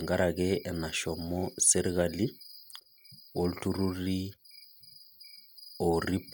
tenkaraki enahomo sirkali oltururi orip